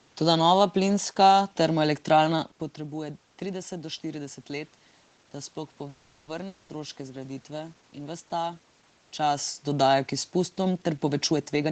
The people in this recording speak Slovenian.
Toda nova plinska termoelektrarna potrebuje trideset do štirideset let, da sploh povrne stroške zgraditve, in ves ta čas dodaja k izpustom ter povečuje tveganje